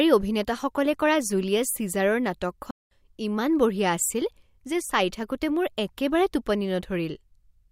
অভিনেতাসকলে কৰা জুলিয়াছ চিজাৰৰ নাটকখন ইমান বঢ়িয়া আছিল যে চাই থাকোঁতে মোৰ একেবাৰে টোপনি নধৰিল।